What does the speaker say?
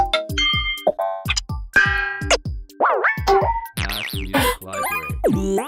Library.